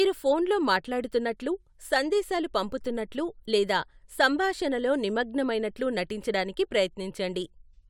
మీరు ఫోన్లో మాట్లాడుతున్నట్లు, సందేశాలు పంపుతున్నట్లు లేదా సంభాషణలో నిమగ్నమైనట్లు నటించడానికి ప్రయత్నించండి.